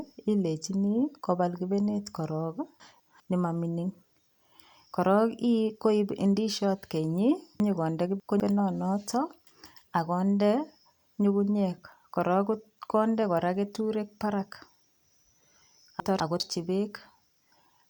ii, ilenchini, kobal kepenet korok, ne ma mining. Korok ii, koip indisiot keny ii konyogonde kepenonotok ak konde nyungunyek, kora konde kora keturek barak ak kotarchi beek.